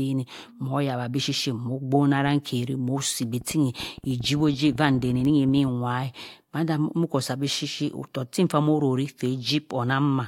den eh mho yawah bi shi ghi mho ogbon arankheri mho si ibi ting ijibwojis mho kho sah bi shi shi otohk tin kpha imonori bi phe jib onang man